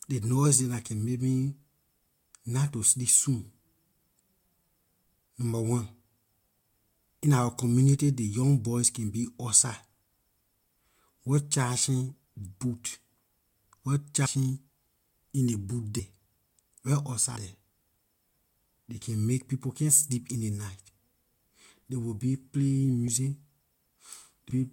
Ley noise dem dah can make me not to sleep soon number one in our community ley young boys dem can be outside wer charging boot wer charging in ley boot there right outside there ley can make people can't sleep in ley night they will be playing music they